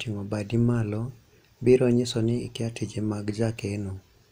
ting'o badi malo ,biro nyiso ni ikia tije mag jakeno